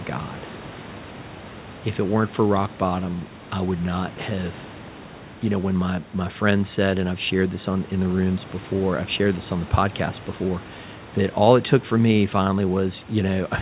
God. If it weren't for rock bottom, I would not have you know when my my friend said and I've shared this on in the rooms before, I've shared this on the podcast before that all it took for me finally was, you know,